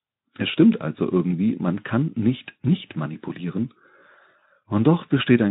Es stimmt also irgendwie, man kann nicht nicht manipulieren, und doch besteht ein